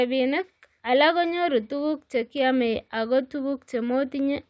robinik, alak konyoru tuguk chekiame ago tuguk chemotinye